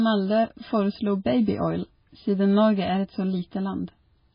Malde foreslo "Babyoil", siden Norge er et så lite land.